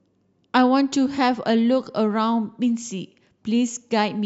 I want to have a look around Minsk Please guide